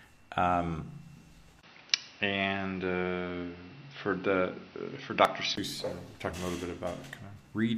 Um, and uh, for the uh, for Dr. Seuss, uh, talking a little bit about kind of reading